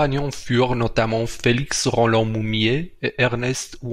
furent notamment Félix-Roland Moumié et Ernest